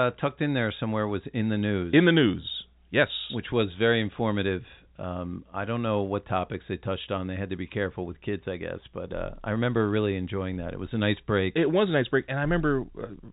tucked in there somewhere was in the news. In the news, yes. Which was very informative. Um, I don't know what topics they touched on. They had to be careful with kids, I guess. But uh, I remember really enjoying that. It was a nice break. It was a nice break, and I remember uh,